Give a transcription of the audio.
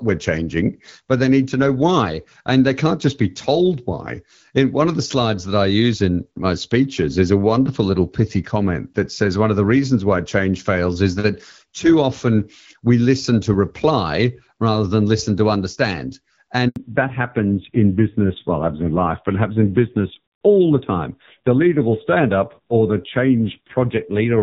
we're changing but they need to know why and they can't just be told why in one of the slides that i use in my speeches is a wonderful little pithy comment that says one of the reasons why change fails is that too often we listen to reply rather than listen to understand and that happens in business well happens in life but it happens in business all the time. The leader will stand up or the change project leader or